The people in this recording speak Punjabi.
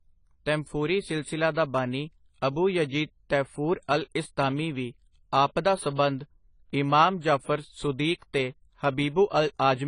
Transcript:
ਤੈਂਫੂਰੀ ਸਿਲਸਿਲਾ ਦਾ ਬਾਨੀ ਅਬੂ ਯਜੀਦ ਤੈਫੂਰ ਅਲ ਇਸਤਾਮੀ ਵੀ ਆਪਦਾ ਸੰਬੰਧ ਇਮਾਮ ਜਾਫਰ ਸੁਦੀਕ ਤੇ ਹਬੀਬੁ ਅਲ ਆਜਮੀ